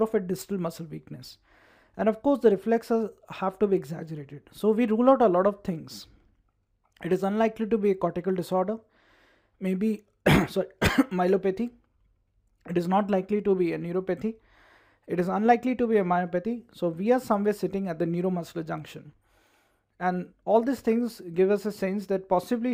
of a distal muscle weakness. And of course, the reflexes have to be exaggerated. So we rule out a lot of things. It is unlikely to be a cortical disorder, maybe sorry, myelopathy. It is not likely to be a neuropathy it is unlikely to be a myopathy, so we are somewhere sitting at the neuromuscular junction. And all these things give us a sense that possibly